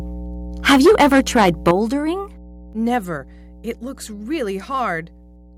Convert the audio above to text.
Have you ever tried bouldering? Never. It looks really hard.